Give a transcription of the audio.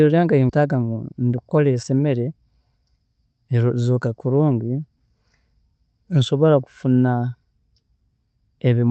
ryange mbere ninyetaagaa ndikore risemere, rizooke kilungi nsobola kufuna